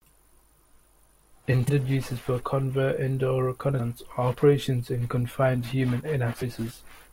Intended use is for covert indoor reconnaissance or operation in confined human-inaccessible spaces.